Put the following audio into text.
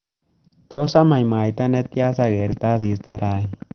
Tos amach mwaita netya sagerte asista rani